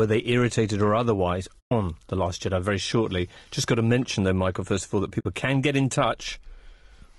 they irritated or otherwise, on The Last Jedi very shortly. Just got to mention, though, Michael, first of all, that people can get in touch.